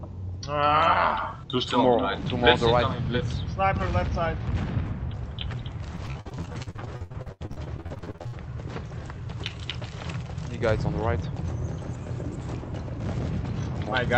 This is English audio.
Ah. Two, two more. Right. Two more on the right. Sniper left side. You guys on the right my god,